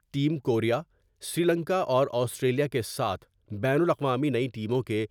team Korea, Sri Lanka اور Australia کے ساتھ بین الاقوامی نئی ٹیموں کے